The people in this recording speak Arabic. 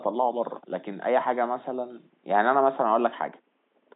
اطلعه بره لكن اي حاجه مثلا يعني انا مثلا اقول لك حاجه